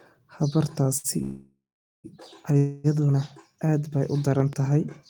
Habartaasi iyaduna aad bay u daran tahay.